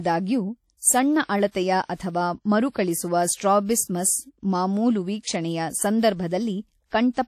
ಆದಾಗ್ಯೂ, ಸಣ್ಣ ಅಳತೆಯ ಅಥವಾ ಮರುಕಳಿಸುವ ಸ್ಟ್ರಾಬಿಸ್ಮಸ್ ಮಾಮೂಲು ವೀಕ್ಷಣೆಯ ಸಂದರ್ಭದಲ್ಲಿ